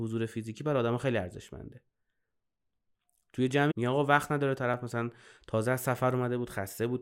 حضور فیزیکی بر آدم خیلی ارزشمنده توی جمع یا آقا وقت نداره طرف مثلا تازه از سفر اومده بود خسته بود